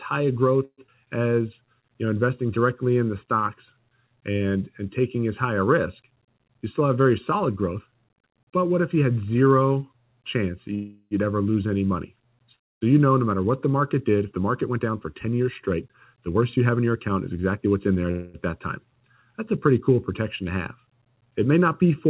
high a growth as you know investing directly in the stocks and and taking as high a risk. You still have very solid growth, but what if you had zero chance that you'd ever lose any money? So you know, no matter what the market did, if the market went down for 10 years straight, the worst you have in your account is exactly what's in there at that time. That's a pretty cool protection to have. It may not be for